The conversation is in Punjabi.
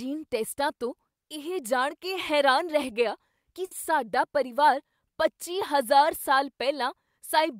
ਜੀਨ ਟੈਸਟਾਂ ਤੋਂ ਇਹ ਜਾਣ ਕੇ ਹੈਰਾਨ ਰਹਿ ਗਿਆ ਕੀ ਸਾਡਾ ਪਰਿਵਾਰ ਪੱਚੀ ਹਜ਼ਾਰ ਸਾਲ ਪਹਿਲਾਂ